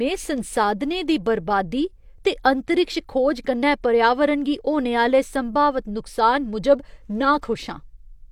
में संसाधनें दी बरबादी ते अंतरिक्ष खोज कन्नै पर्यावरण गी होने आह्‌ले संभावत नुकसान मूजब नाखुश आं।